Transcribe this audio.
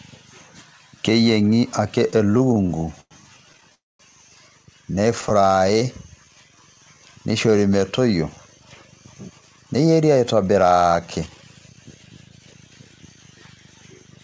Keyieng'i ake elukunku, neifrai, neishori metoyio, neyierri aitobiraaki.